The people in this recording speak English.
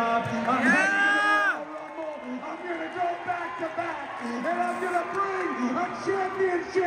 I'm yeah! heading to the Rumble. I'm going to go back to back, and I'm going to bring a